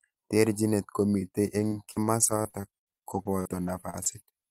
Terjinet komitei eng kimosatak koboto nafasit.